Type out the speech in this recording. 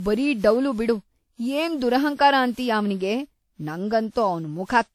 ಬರೀ ಡೌಲು ಬಿಡು, ಏನ್‌ ದುರಹಂಕಾರ ಅಂತೀಯ ಅವ್ನಿಗೆ! ನಂಗಂತೂ ಅವ್ನ್‌ ಮುಖ